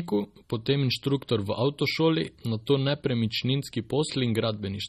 potem inštruktor v avtošoli, nato nepremičninski posli in gradbeništvo.